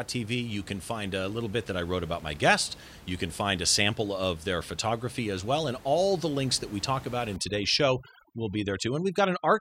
you can find a little bit that I wrote about my guest. You can find a sample of their photography as well, and all the links that we talk about in today's show will be there too. And we've got an